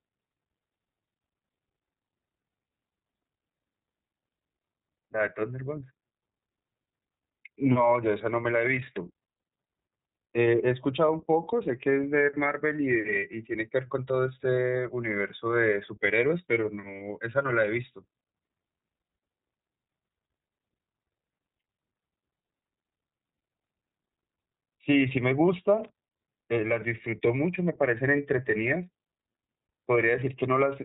La de Thunderbolts. No, yo esa no me la he visto. Eh, he escuchado un poco, sé que es de Marvel y, de- y tiene que ver con todo este universo de superhéroes, pero no, esa no la he visto. Sí, sí me gustan, eh, las disfruto mucho, me parecen entretenidas. Podría decir que no las,